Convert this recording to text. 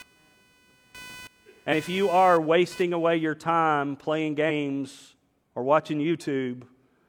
And if you are wasting away your time playing games or watching YouTube